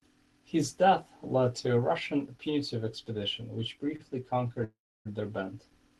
His death led to a Russian punitive expedition which briefly conquered Derbent.